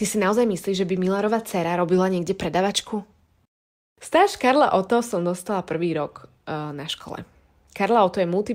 ty si naozaj myslíš, že by Milarová dcera robila niekde predavačku? Stáž Karla Oto som dostala prvý rok Eh, na škole. Karla Oto je multibrand